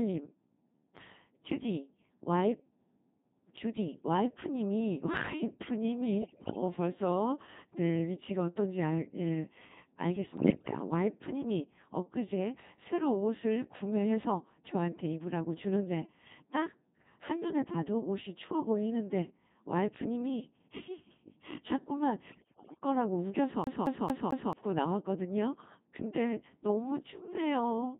주디, 와이프, 주디, 와이프님이, 와이프님이, 어, 벌써, 네, 위치가 어떤지 알, 예, 알겠습니다. 와이프님이 엊그제 새로 옷을 구매해서 저한테 입으라고 주는데, 딱 한눈에 봐도 옷이 추워 보이는데, 와이프님이 자꾸만 겨울 거라고 우겨서 입고 나왔거든요. 근데 너무 춥네요.